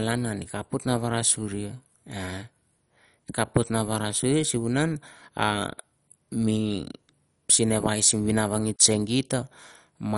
malana an i kap oit na varasuri, i kapoit na varasuri sivunan a mi sinevai simi vinangits se geit ta